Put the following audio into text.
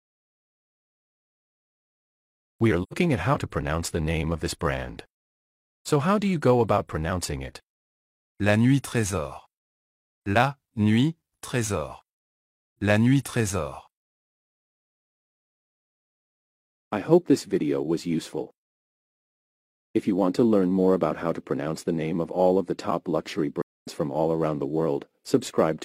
We are looking at how to pronounce the name of this brand. So how do you go about pronouncing it? La Nuit Trésor. La Nuit Trésor. La nuit trésor. I hope this video was useful. If you want to learn more about how to pronounce the name of all of the top luxury brands from all around the world, subscribe